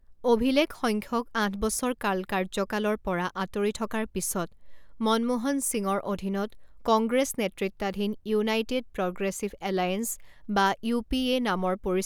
অভিলেখসংখ্যক আঠ বছৰ কাল কাৰ্যকালৰ পৰা আঁতৰি থকাৰ পিছত, মনমোহন সিঙৰ অধীনত কংগ্ৰেছ নেতৃত্বাধীন ইউনাইটেড প্ৰগ্ৰেছিভ এলায়েন্স বা ইউ.পি.এ. নামেৰে